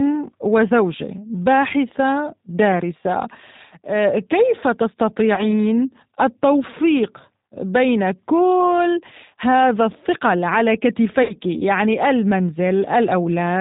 أم وزوجة باحثة دارسة آه، كيف تستطيعين التوفيق بين كل هذا الثقل على كتفيك يعني المنزل الأولاد